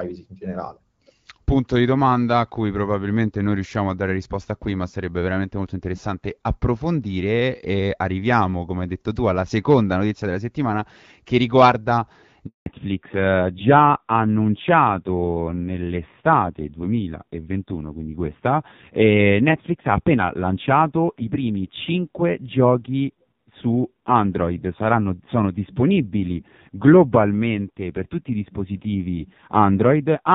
privacy in generale punto di domanda a cui probabilmente non riusciamo a dare risposta qui, ma sarebbe veramente molto interessante approfondire e arriviamo, come hai detto tu, alla seconda notizia della settimana che riguarda Netflix, già annunciato nell'estate 2021, quindi questa, eh, Netflix ha appena lanciato i primi 5 giochi su Android saranno, sono disponibili globalmente per tutti i dispositivi Android, ha